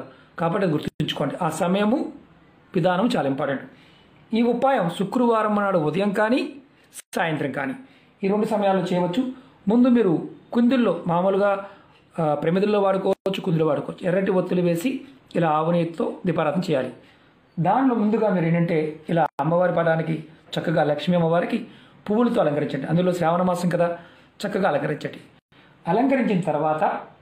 కాబట్టి అది గుర్తుంచుకోండి ఆ సమయము విధానం చాలా ఇంపార్టెంట్ ఈ ఉపాయం శుక్రవారం నాడు ఉదయం కానీ సాయంత్రం కానీ ఈ రెండు సమయాల్లో చేయవచ్చు ముందు మీరు కుందుల్లో మామూలుగా ప్రమిదుల్లో వాడుకోవచ్చు కుందులు వాడుకోవచ్చు ఎర్రటి ఒత్తులు వేసి ఇలా ఆవు నెయ్యితో దీపారాధన చేయాలి దానిలో ముందుగా మీరు ఏంటంటే ఇలా అమ్మవారి పడడానికి చక్కగా లక్ష్మీ అమ్మవారికి పువ్వులతో అలంకరించండి అందులో శ్రావణ మాసం కదా చక్కగా అలంకరించండి అలంకరించిన తర్వాత